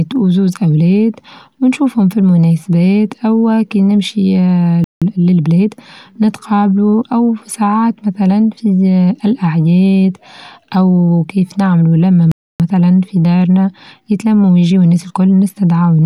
وجوز أولاد ونشوفهم في المناسبات أو كي نمشي للبلاد نتقابلو أو ساعات مثلا في الأعياد أو كيف نعملو لما مثلا في دارنا يتلمو ويجيو الناس الكل الناس تدعا